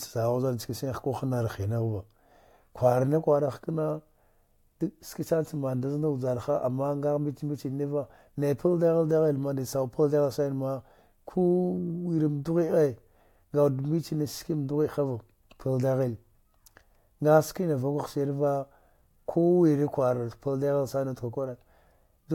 ca za du zida nickene ko hamar hiniva. Kwara na kwara ken duk skii sana ca mnada, azida vjaraha amna a mbic bic neva, nay pla dahal, dahal, ma, da sau pla dahal, sana ma ku wire ma dughwede, a wude mbicine ski ma dughwede, a wude mbicine ski ma dughwedegha va, pal dehili, a sikina vkwa sire va, ku wire kwara pla dehali sana ” to kwa kura,